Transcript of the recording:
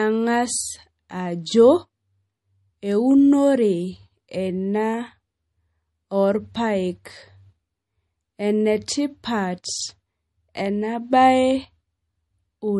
nang'as ajo eunore ena orpayek enetipat ena baye